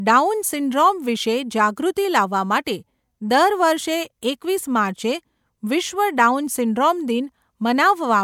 down syndrome વિશે જાગૃતિ લાવવા માટે દર વર્ષે એકવીસ માર્ચે વિશ્વ ડાઉન સિન્ડ્રોમ દિન મનાવવામાં